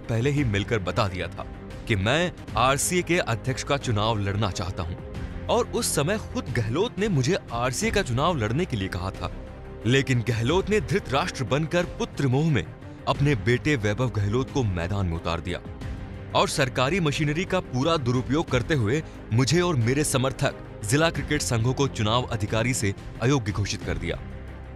पहले ही मिलकर बता दिया था कि मैं आरसीए के अध्यक्ष का चुनाव लड़ना चाहता हूं और उस समय खुद गहलोत ने मुझे आरसीए का चुनाव लड़ने के लिए कहा था लेकिन गहलोत ने धृत राष्ट्र बनकर पुत्र मोह में अपने बेटे वैभव गहलोत को मैदान में उतार दिया और सरकारी मशीनरी का पूरा दुरुपयोग करते हुए मुझे और मेरे समर्थक जिला क्रिकेट संघों को चुनाव अधिकारी से अयोग्य घोषित कर दिया